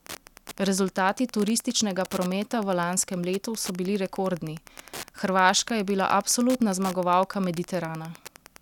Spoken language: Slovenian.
Rezultati turističnega prometa v lanskem letu so bili rekordni, Hrvaška je bila absolutna zmagovalka Mediterana!